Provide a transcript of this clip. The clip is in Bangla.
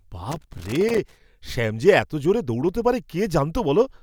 বাপ রে! শ্যাম যে এত জোরে দৌড়তে পারে কে জানত বলো।